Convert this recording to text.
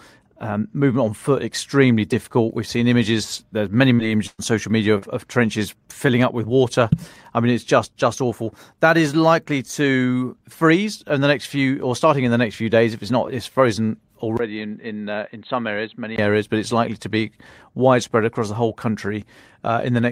Um, movement on foot extremely difficult. We've seen images. There's many, many images on social media of, of, trenches filling up with water. I mean, it's just just awful. That is likely to freeze in the next few, or starting in the next few days. If it's not, it's frozen already in in uh, in some areas, many areas, but it's likely to be widespread across the whole country uh, in the next